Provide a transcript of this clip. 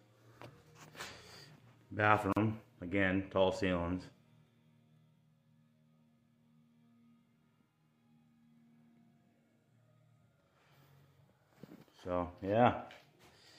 Bathroom, again, tall ceilings. So, yeah.